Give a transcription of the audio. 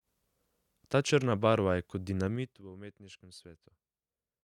Ta črna barva je kot dinamit v umetniškem svetu.